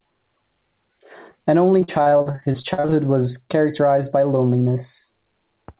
An only child, his childhood was characterised by loneliness.